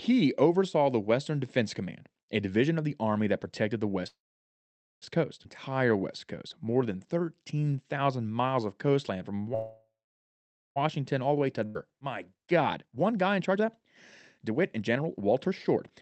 he oversaw the Western Defense Command, a division of the Army that protected the West Coast, entire West Coast, more than 13,000 miles of coastline from Washington all the way to My God, one guy in charge of that? DeWitt and General Walter Short,